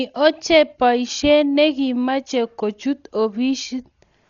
oche beshe nekimeche kochut ofisit.